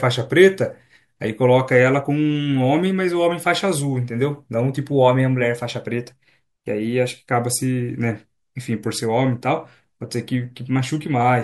faixa preta, aí coloca ela com um homem, mas o homem faixa azul, entendeu? Não tipo o homem e a mulher faixa preta. E aí acho que acaba se, né? Enfim, por ser homem e tal, pode ser que, que machuque mais